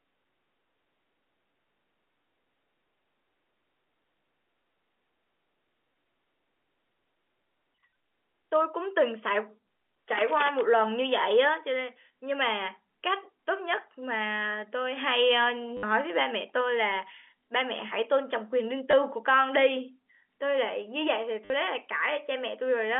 tôi cũng từng trải trải qua một lần như vậy á cho nên nhưng mà cách tốt nhất mà tôi hay ờ, nói với ba mẹ tôi là ba mẹ hãy tôn trọng quyền riêng tư của con đi tôi lại như vậy thì tôi đã là cãi cha mẹ tôi rồi đó